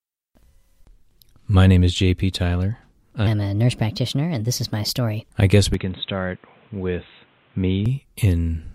My name is JP Tyler. I am a nurse practitioner, and this is my story. I guess we can start with me in